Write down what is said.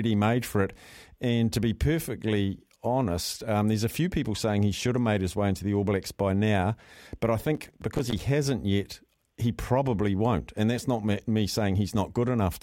ready made for it. And to be perfectly honest, um, there's a few people saying he should have made his way into the All Blacks by now, but I think because he hasn't yet, he probably won't. And that's not me saying he's not good enough